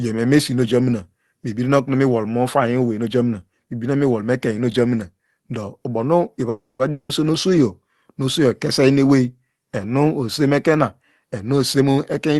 yeme mesinuo jamina nubinen okunu miwolay mufayo owey nijamina mubinen okunu miwolmu ekeny nijamina do ubo nu ivadiom sere osoyo nu oso yo okese ynewni enu osise mu ekena onu osisemu ekeny